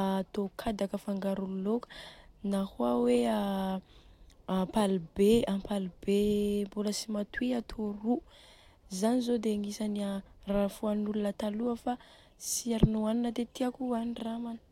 atô kadaka afangaro lôka, na kôa hoe a ampalibe, ampalibe mbôla tsy matoy atô ro, zany zô dia agnisany a foanin'olona taloha fa tsy ary niohanina dia tiako andramana.